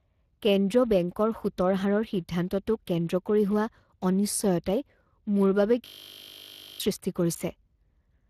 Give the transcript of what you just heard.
কেন্দ্ৰীয় বেংকৰ সুতৰ হাৰৰ সিদ্ধান্তটোক কেন্দ্ৰ কৰি হোৱা অনিশ্চয়তাই মোৰ বাবে সৃষ্টি কৰিছে।